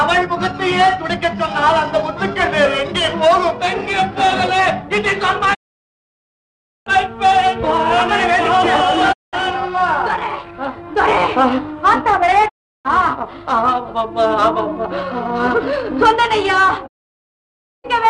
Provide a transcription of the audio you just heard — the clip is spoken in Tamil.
அவள் முகத்தையே துடைக்க சொன்னால் அந்த முத்துக்கள் வேறு எங்கே போகும் எங்கே போகல இட் இஸ் ஆன் மை ஆத்தா விளையாடிட்டாளா சொன்னனையா வச்சுக்க